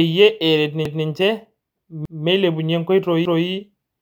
Peyie eret ninche meilepunyie nkoi